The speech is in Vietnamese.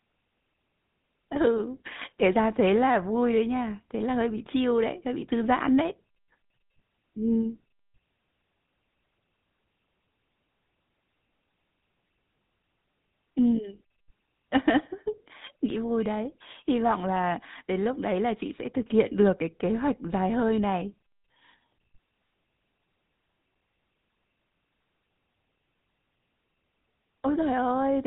Ừ, kể ra thế là vui đấy nha, thế là hơi bị chill đấy, hơi bị thư giãn đấy. ừ Ừ. Nghĩ vui đấy. Hy vọng là đến lúc đấy là chị sẽ thực hiện được cái kế hoạch dài hơi này. Ôi trời ơi, thế